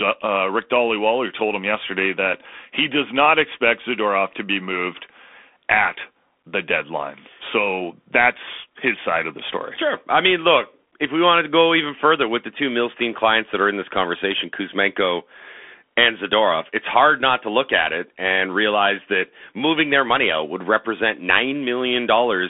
D- uh, Rick Dhaliwal, who told him yesterday, that he does not expect Zadorov to be moved at the deadline. So that's his side of the story. Sure. I mean, look, if we wanted to go even further with the two Milstein clients that are in this conversation, Kuzmenko and Zadorov, it's hard not to look at it and realize that moving their money out would represent $9 million